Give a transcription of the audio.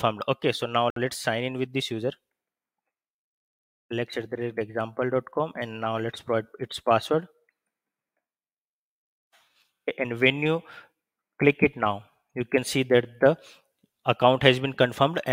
confirmed okay so now let's sign in with this user let's the example.com and now let's provide its password and when you click it now you can see that the account has been confirmed